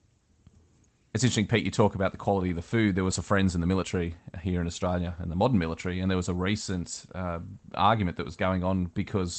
It's interesting, Pete, you talk about the quality of the food. There was of friends in the military here in Australia, in the modern military, and there was a recent uh, argument that was going on because